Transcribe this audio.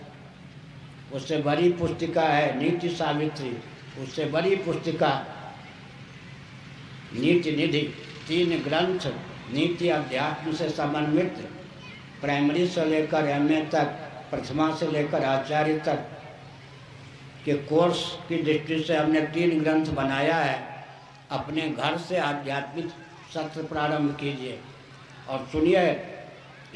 उससे बड़ी पुस्तिका है नीति सावित्री उससे बड़ी पुस्तिका नीति निधि तीन ग्रंथ नीति अध्यात्म से समन्वित प्राइमरी से लेकर एमए तक प्रथमा से लेकर आचार्य तक के कोर्स की दृष्टि से हमने तीन ग्रंथ बनाया है अपने घर से आध्यात्मिक सत्र प्रारंभ कीजिए और सुनिए